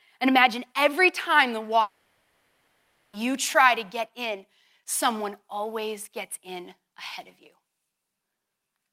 And imagine every time the water you try to get in, someone always gets in ahead of you.